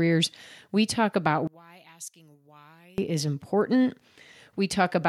careers. We talk about why asking why is important. We talk about